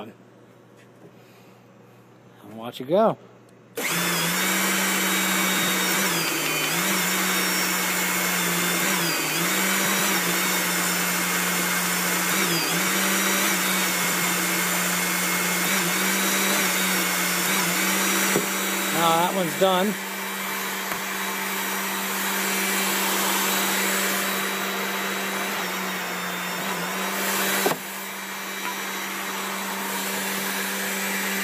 one. And watch it go. Uh, that one's done.